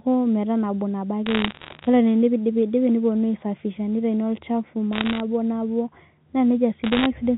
nabo akeyie. Yiolo tenindipidipi niponunu aisafisha nitayuni olachafu akeyie .Naa sidan